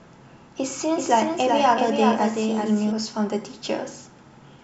it seems like every other day I see emails from the teachers